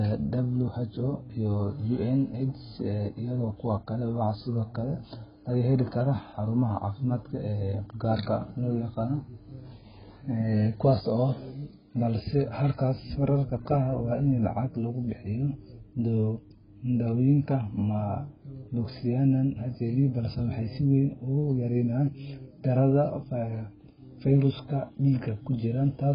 WHO, UNAIDS, iyo kuwa kale. Waxaa sidoo kale laga heli karaa xarumaha caafimaadka ee gaarka loo leeyahay, balse halkaas mararka qaar waa in lacag lagu bixiyaa. Daawooyinkani ma bogsiinayaan HIVga, balse waxay si weyn u yareeyaan tirada fayraska dhiigga ku jira,